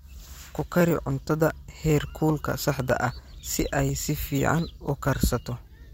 Ku kari cuntada heerkulka saxda ah si ay si fiican u karsato.